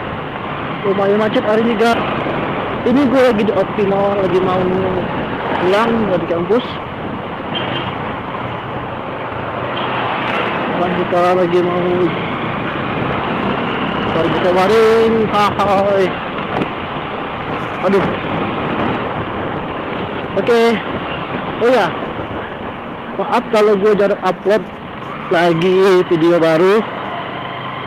Lumayan macet hari ini guys. Ini gue lagi di Optimal, lagi mau pulang dari kampus. kita lagi mau pergi ke baring hai aduh oke okay. oh ya maaf kalau gue jarang upload lagi video baru